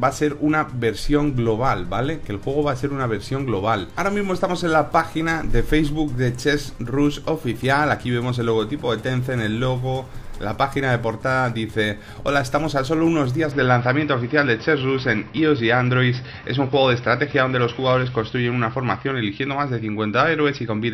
va a ser una versión global, ¿vale? Que el juego va a ser una versión global. Ahora mismo estamos en la página de Facebook de Chess Rush Oficial. Aquí vemos el logotipo de Tencent, el logo, la página de portada dice, hola, estamos a solo unos días del lanzamiento oficial de Chess Rush en iOS y Android. Es un juego de estrategia donde los jugadores construyen una formación eligiendo más de 50 héroes y compiten